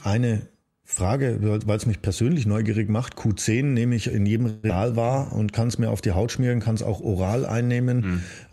eine Frage, weil es mich persönlich neugierig macht. Q10 nehme ich in jedem Regal wahr und kann es mir auf die Haut schmieren, kann es auch oral einnehmen. Mhm.